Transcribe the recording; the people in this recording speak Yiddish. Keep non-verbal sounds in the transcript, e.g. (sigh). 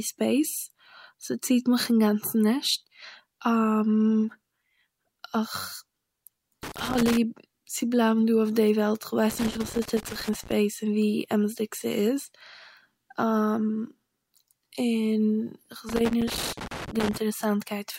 ספייס, ס'ציט מיך אינגאנצן נישט, (hesitation) איך האב ליב צו בלייבן דא אויף די וועלט, איך ווייס נישט וואס טוהט זיך אין ספייס, ווי אמת'דיג ס'איז, (hesitation) איך זעה נישט די אינטערעסאנטקייט